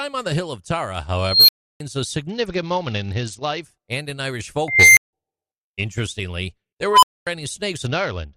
time on the Hill of Tara, however, remains a significant moment in his life and in Irish folklore. Interestingly, there any snakes in Ireland.